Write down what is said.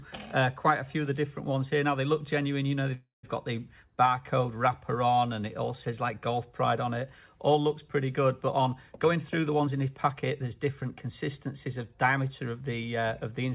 uh, quite a few of the different ones here. Now they look genuine, you know, they've got the barcode wrapper on and it all says like Golf Pride on it. All looks pretty good, but on going through the ones in his packet, there's different consistencies of diameter of the uh, of the